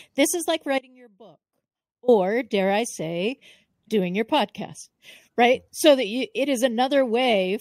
this is like writing or, dare I say, doing your podcast, right? So that you, it is another way